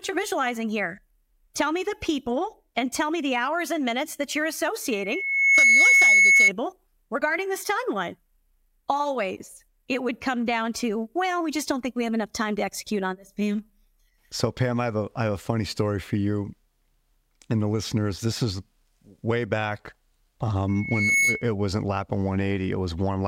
you're visualizing here. Tell me the people and tell me the hours and minutes that you're associating from your side of the table regarding this timeline. Always, it would come down to, well, we just don't think we have enough time to execute on this, Pam. So, Pam, I have a, I have a funny story for you and the listeners. This is way back um, when it wasn't Lappin 180, it was one